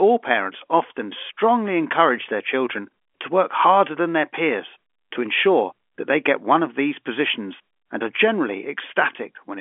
all parents, often strongly encourage their children to work harder than their peers to ensure that they get one of these positions and are generally ecstatic when it